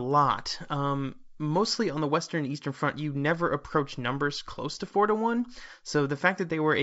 lot. Um, mostly on the Western and Eastern Front, you never approach numbers close to 4 to 1. So the fact that they were